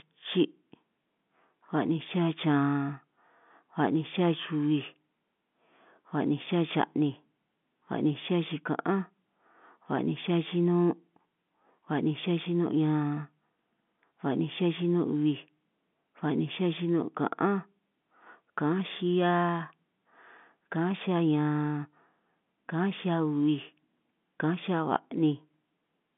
chi', ba'ninj xihia xan, ba'ninj xihia xuhuij, ba'ninj xihia xa'ninj, ba'ninj xihia xika'anj, ba'ninj xihia xinun', ba'ninj xihia xinun' ñan, ba'ninj xihia xinun' bij, ba'ninj xihia xinun' hua'ninj, ba'ninj xihia xinun' ka'anj, ka'anj xihia, ka'anj xihia ñan, ka'anj xihia bij, ka'anj xihia ba'ninj,